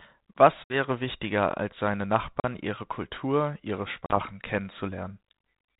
Was wäre wichtiger als seine Nachbarn, ihre Kultur, ihre Sprachen kennen zu lernen?